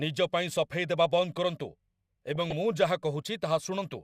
ନିଜ ପାଇଁ ସଫେଇ ଦେବା ବନ୍ଦ କରନ୍ତୁ ଏବଂ ମୁଁ ଯାହା କହୁଛି ତାହା ଶୁଣନ୍ତୁ।